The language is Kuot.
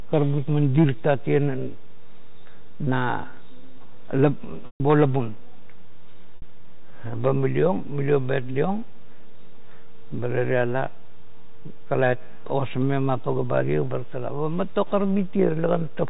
man didirtang tie na bo labun. Ba muliong, muliong bet liong, ebar turiala kailit ogosar meng mapaga ba tie, bau tala, pa man tokarabit tie, talekan